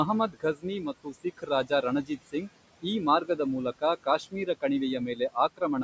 ಮಹಮದ್ ಘಜ್ನಿ ಮತ್ತು ಸಿಖ್ ರಾಜ ರಣಜಿತ್ ಸಿಂಗ್, ಈ ಮಾರ್ಗದ ಮೂಲಕ ಕಾಶ್ಮೀರ ಕಣಿವೆಯ ಮೇಲೆ ಆಕ್ರಮಣ